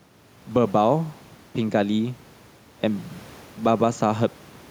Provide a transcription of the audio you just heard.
BirbaL Pingali and Babasaheb